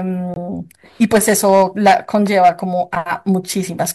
Em, y pues eso la conlleva como a muchísimas